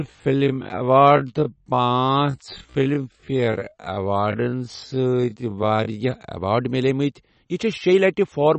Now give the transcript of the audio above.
film award تہٕ پانٛژھ Filmfare ایوارڈَن سۭتۍ واریٛاہ ایوارڈ مِلے مٕتۍ، یہِ چھےٚ شیٚیہِ لَٹہِ فوربس